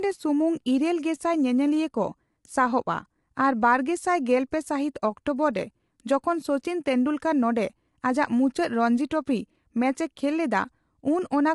ᱨᱮ ᱥᱩᱢᱩᱝ ᱤᱨᱟᱹᱞ ᱜᱮᱥᱟᱭ ᱧᱮᱧᱮᱞᱤᱭᱟᱹ ᱠᱚ ᱥᱟᱦᱚᱵᱼᱟ ᱟᱨ ᱵᱟᱨᱜᱮᱥᱟᱭ ᱜᱮᱞᱯᱮ ᱥᱟᱹᱦᱤᱛ ᱚᱠᱴᱳᱵᱚᱨ ᱨᱮ ᱡᱚᱠᱷᱚᱱ ᱥᱚᱪᱤᱱ ᱛᱮᱱᱫᱩᱞᱠᱚᱨ ᱱᱚᱰᱮ ᱟᱡᱟᱜ ᱢᱩᱪᱟᱹᱫ ᱨᱚᱧᱡᱤ ᱴᱨᱚᱯᱷᱤ ᱢᱮᱪᱮ ᱠᱷᱮᱞ ᱞᱮᱫᱟ ᱩᱱ ᱚᱱᱟ